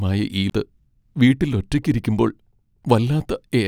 ഈ വീട്ടിൽ ഒറ്റയ്ക്കിരിക്കുമ്പോൾ വല്ലാത്ത